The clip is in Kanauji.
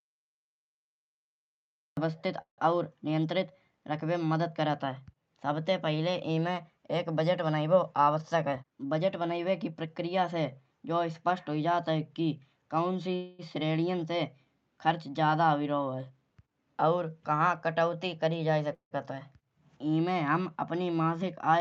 व्यक्तिगत सुव्यवस्थित और नियंत्रित रखिवे मा मदद करत है। सबते पहिले ईमे एक बजट बनाइबो आवश्यक है। बजट बनिवे की प्रक्रिया सैजऊ स्पष्ट हुयी जात है। कि कौन सी श्रेणियाँ से खर्च ज्यादा हुयी रहो हाय। और कहाँ कटौती करी जायी सकत है। ईमे हम अपनी मासिक आय